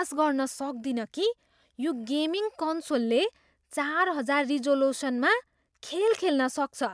गर्न सक्दिन कि यो गेमिङ कन्सोलले चारहजार रिजोलुसनमा खेल खेल्न सक्छ।